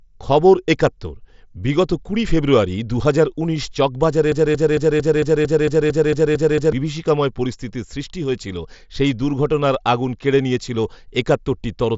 খবর একাত্তর, বিগত কুড়ি ফেব্রুয়ারি দুহাজার উনিশ চকবাজারের বিভীষিকাময় পরিস্থিতির সৃষ্টি হয়েছিল সেই দুঘর্টনার আগুন কেড়ে নিয়েছিল একাত্তরটি